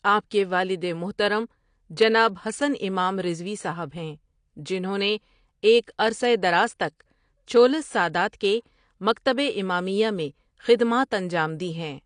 آپ کے والد محترم جناب حسن امام رضوی صاحب ہیں جنھوں نے ایک عرصہ دراز تک چھولس سادات کے مکتب امامیہ میں خدمات انجام دی ہیں ۔